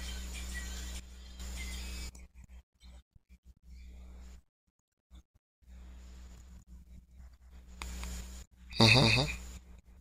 Mhm.